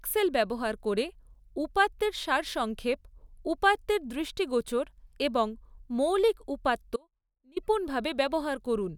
Excel ব্যবহার করে উপাত্তের সারসংক্ষেপ, উপাত্তের দৃষ্টিগোচর এবং মৌলিক উপাত্ত নিপূণভাবে ব্যবহার করুন।